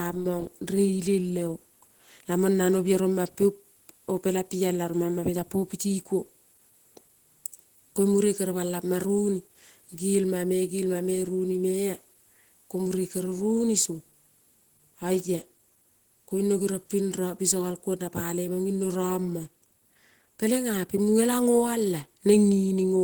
pamon rellen le on. Lamon nano gieroma opelano plala rong mana mape tan po piti kuon. Koin mure kere balama roni gelma, gelma me ronia ko mure kere roni song oia koin no biso gal kuon na palemon pelenin no romon pelena pin munela noal a ninin